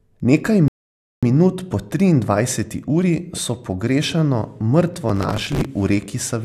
Nekaj minut po triindvajseti uri so pogrešano mrtvo našli v reki